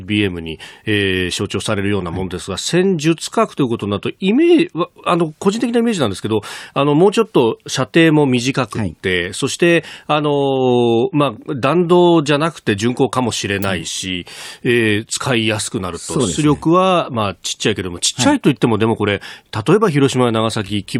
ICBM に、えー、象徴されるようなものですが、戦術核ということになると、イメージは、あの、個人的なイメージなんですけど、あの、もうちょっと射程も短くって、はい、そして、あの、まあ、弾道じゃなくて巡航かもしれないし、はい、えー、使いやすくなると、ね、出力は、まあ、ちっちゃいけども、ちっちゃいといっても、はい、でもこれ、例えば広島や長崎規